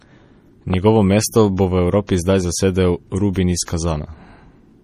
Njegovo mesto bo v Evropi zdaj zasedel Rubin iz Kazana.